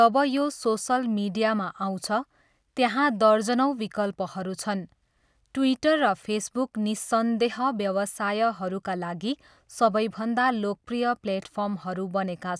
जब यो सोसल मिडियामा आउँछ, त्यहाँ दर्जनौँ विकल्पहरू छन्, ट्विटर र फेसबुक निस्सन्देह व्यवसायहरूका लागि सबैभन्दा लोकप्रिय प्लेटफर्महरू बनेका